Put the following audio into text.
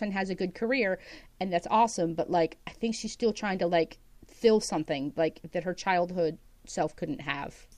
and has a good career and that's awesome but like i think she's still trying to like fill something like that her childhood self couldn't have